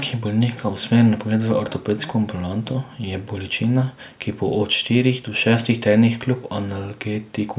ki bolnika usmeri na pregled v ortopedsko ambulanto, je bolečina, ki po od štirih do šestih tednih kljub analgetiku